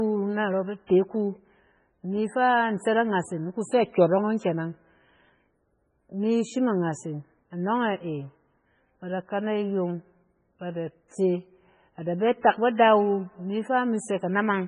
wu narↄ batek wu, imi fa in tsɛt angas yin. Ni kufɛ kyↄrↄng ↄng kenang imi shim angas yin. Anↄng ɛ? Ey, bada kana yong ba da tse. Ada bɛ tak ba da wu imi fa imi sɛ kanamang